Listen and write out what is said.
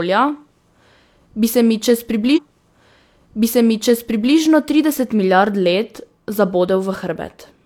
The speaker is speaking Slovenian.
bi se mi čez približno trideset milijard let zabodel v hrbet.